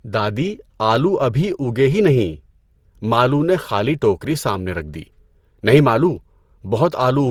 دادی، آلو ابھی اُگے ہی نہیں، مالو نے خالی ٹوکری سامنے رکھ دی۔ نہیں مالو، بہت آلو